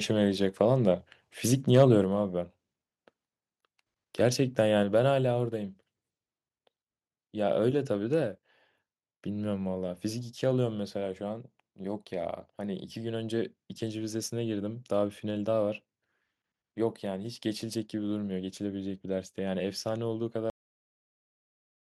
işime yarayacak falan da. Fizik niye alıyorum abi ben? Gerçekten yani ben hala oradayım. Ya öyle tabii de bilmiyorum valla. Fizik 2 alıyorum mesela şu an. Yok ya. Hani iki gün önce ikinci vizesine girdim. Daha bir final daha var. Yok yani hiç geçilecek gibi durmuyor. Geçilebilecek bir derste. Yani efsane olduğu kadar